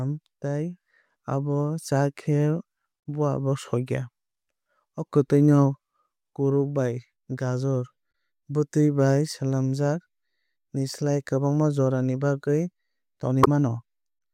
tei abo chakhe bowa bo sokya. O kwtwui no kuruk bai khejoor bwtwui bai swlamjak ni sai kwbangma jora ni bagwui tonwui mano.